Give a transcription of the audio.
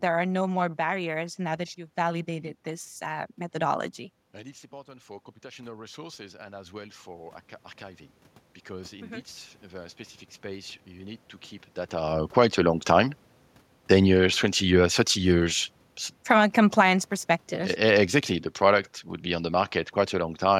there are no more barriers now that you've validated this uh, methodology. And it's important for computational resources and as well for archiving, because in mm-hmm. this uh, specific space, you need to keep data quite a long time 10 years, 20 years, 30 years from a compliance perspective. Exactly. The product would be on the market quite a long time,